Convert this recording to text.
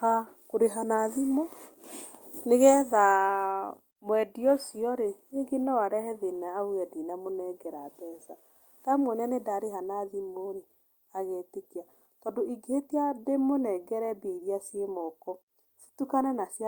kũrĩha na thimũ, nĩgetha mwendia ũcio rĩ, rĩngĩ no arehe thĩna auge ndinamũnengera mbeca. Ndamuonia ndĩ ndarĩha na thimũ rĩ, agetĩkia. Tondũ ingĩhĩtia ndĩmũnengere mbia iria ciĩ moko citukane na cia